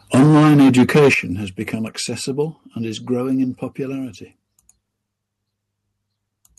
Online Education has become accessible and is growing in popularity.